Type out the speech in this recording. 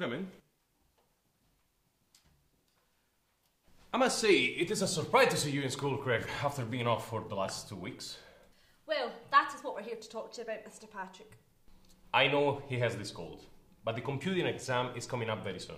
come in. I must say, it is a surprise to see you in school, Craig, after being off for the last two weeks. Well, that is what we're here to talk to you about, Mr. Patrick. I know he has this cold, but the computing exam is coming up very soon